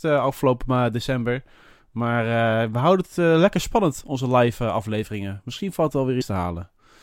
uh, afgelopen eh, december. Maar eh, we houden het lekker spannend, onze live afleveringen. Misschien valt er alweer iets te halen.